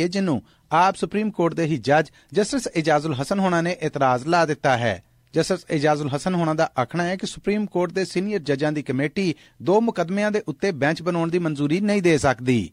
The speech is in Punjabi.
ਹੈ ਜਿਹਨੂੰ ਆਪ ਸੁਪਰੀਮ ਕੋਰਟ ਦੇ ਹੀ ਜੱਜ ਜਸਟਿਸ ਇਜਾਜ਼ੁਲ ਹਸਨ ਹੋਣਾ ਨੇ ਇਤਰਾਜ਼ ਲਾ ਦਿੱਤਾ ਹੈ ਜਸਟਿਸ ਇਜਾਜ਼ੁਲ ਹਸਨ ਹੋਣਾ ਦਾ ਆਖਣਾ ਹੈ ਕਿ ਸੁਪਰੀਮ ਕੋਰਟ ਦੇ ਸੀਨੀਅਰ ਜੱਜਾਂ ਦੀ ਕਮੇਟੀ ਦੋ ਮੁਕਦਮਿਆਂ ਦੇ ਉੱਤੇ ਬੈਂਚ ਬਣਾਉਣ ਦੀ ਮਨਜ਼ੂਰੀ ਨਹੀਂ ਦੇ ਸਕਦੀ